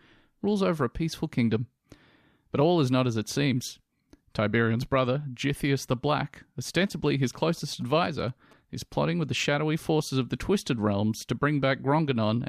rules over a peaceful kingdom. But all is not as it seems. Tiberion's brother, Gythius the Black, ostensibly his closest advisor, is plotting with the shadowy forces of the Twisted Realms to bring back Gronganon